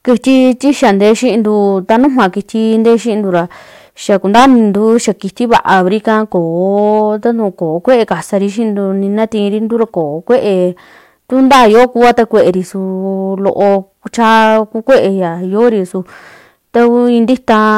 kiti tii xaa ntee xiintuu, ta nujuu vaa kiti ntee xiintura xaa kuntaa inintuu xaa kitii va'a kuri ika aakoo kuee kasari xiintu ni naa tiinrintu koo kuee, tuu ntaa yoo kuuva ta kueeri suu loo chaa ku kuee ya yoori su ta kuu in ntita